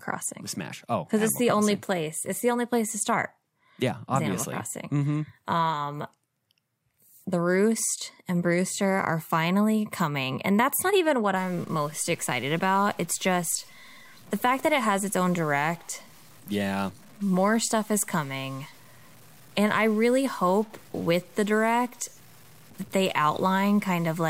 Crossing. Smash. Oh. Because it's the Crossing. only place. It's the only place to start. Yeah, obviously. Animal Crossing. Mm-hmm. Um, the Roost and Brewster are finally coming. And that's not even what I'm most excited about. It's just the fact that it has its own direct. Yeah. More stuff is coming. And I really hope with the direct that they outline kind of